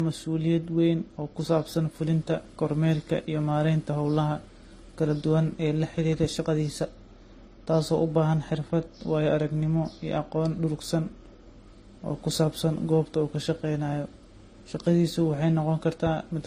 masuliyad weyn o kusabsan fuulinta kormerka iyo maareynta howlaha kaladuwan e laxarirta shaqadisa. Taas o u bahan xerfad waayo aragnimo iyo aqoon dhurugsan o kusabsan gobta u kashaqeynayo shaqadisu waxay noqon karta mid